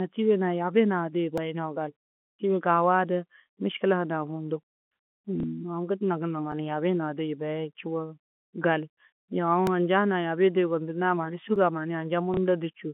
tîbi hunã yaabi hunã du yibeyunoo gali. Tîbe gahuaa-ã de miškila hundã mundu. Uũ aũ gunna gunna mannu yaabi hunã du yibeyi čuboo gali. Yo aũ anja hunã yaabi du yugondunaá mannu sûgu-ã mannu anja mundu du čûo.